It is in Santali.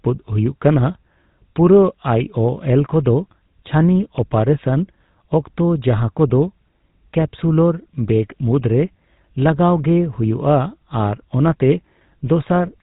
ᱦᱩᱭᱩᱜ ᱠᱟᱱᱟ ᱯᱩᱨᱟᱹ ᱟᱭ ᱳ ᱮᱞ ᱠᱚᱫᱚ, ᱪᱷᱟᱹᱱᱤ ᱚᱯᱨᱮᱥᱟᱱ ᱚᱠᱛᱚ ᱡᱟᱦᱟᱸᱠᱚᱫᱚ ᱠᱮᱯᱥᱩᱞᱚᱨ ᱵᱮᱜᱽ ᱢᱩᱫᱽᱨᱮ ᱞᱟᱜᱟᱣᱜᱮ ᱦᱩᱭᱩᱜᱼᱟ ᱟᱨ ᱚᱱᱟᱛᱮ ᱫᱚᱥᱟᱨ